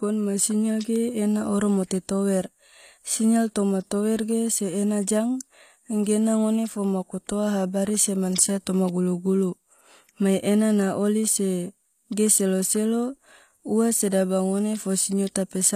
ma sinyal ge ena oro mote tower, sinyal toma tower ge se ena jang enggena ngone fo maku toa habari se mansia toma gulu-gulu mai ena na oli ge selo-selo ua sedaba ngone fo sinyota pesan